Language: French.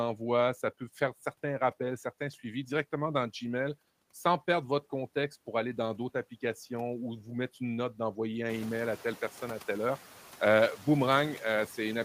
d'envoi. Ça peut faire certains rappels, certains suivis directement dans Gmail sans perdre votre contexte pour aller dans d'autres applications ou vous mettre une note d'envoyer un email à telle personne à telle heure. Boomerang, c'est une